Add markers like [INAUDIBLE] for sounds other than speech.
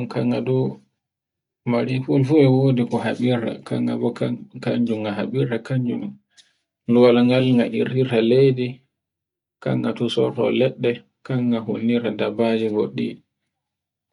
kangadu marefu e wodi ko habirra [HESITATION] kanjun ga habirra kanjun luwal ngal nga irrtita leydi, [NOISE] kanga to soffol leɗɗe, kannga honnirta dabbaje goɗɗi, [NOISE]